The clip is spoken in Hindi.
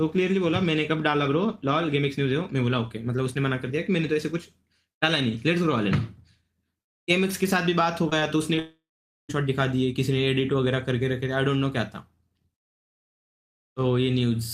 तो क्लियरली बोला मैंने कब डाला ब्रो लॉल गेमिक्स न्यूज है मैं बोला ओके मतलब उसने मना कर दिया कि मैंने तो ऐसे कुछ डाला नहीं लेट्स ग्रो वाले ने गेमिक्स के साथ भी बात हो गया तो उसने भी स्क्रीन दिखा दिए किसी ने एडिट वगैरह करके रखे आई डोंट नो क्या था तो ये न्यूज़